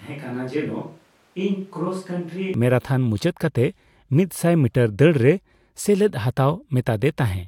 ᱛᱟᱦᱮᱸᱠᱟᱱᱟ ᱡᱮᱱᱚ ᱤᱧ ᱠᱨᱚᱥᱼᱠᱟᱱᱴᱤ ᱢᱮᱨᱟᱛᱷᱚᱱ ᱢᱩᱪᱟᱹᱫ ᱠᱟᱛᱮ ᱢᱤᱛᱥᱟᱭ ᱢᱤᱴᱟᱨ ᱫᱟᱹᱲ ᱨᱮ ᱥᱮᱞᱮᱫ ᱦᱟᱛᱟᱣ ᱢᱮᱛᱟᱫᱮ ᱛᱟᱦᱮᱸ ᱾